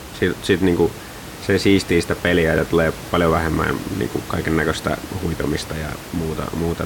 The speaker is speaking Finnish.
Sitten sit niin kuin, se siistii sitä peliä ja tulee paljon vähemmän niin kaiken näköistä huitomista ja muuta, muuta